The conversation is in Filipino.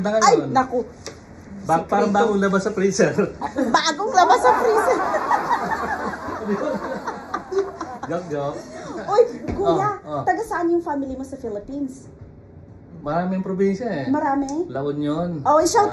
ngayon. Ay, naku. Bak, parang bagong labas sa freezer. bagong labas sa freezer. Gag-gag. Uy, kuya, Oh, oh. taga saan yung family mo sa Philippines? Maraming probinsya eh. Marami? La Union. Oh, eh, shout